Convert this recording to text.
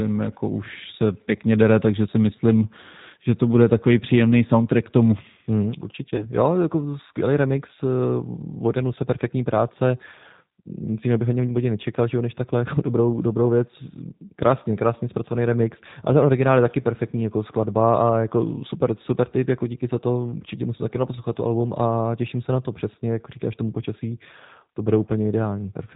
jako už se pěkně dere, takže si myslím, že to bude takový příjemný soundtrack k tomu. Hmm, určitě. Jo, jako skvělý remix, Vodenu eh, se perfektní práce, nic jiného bych ani vodě nečekal, že jo, než takhle jako dobrou, dobrou věc. Krásně, krásně zpracovaný remix. Ale ten originál je taky perfektní jako skladba a jako super, super typ. jako díky za to. Určitě musím taky naposlouchat to album a těším se na to přesně, jak říkáš tomu počasí. To bude úplně ideální,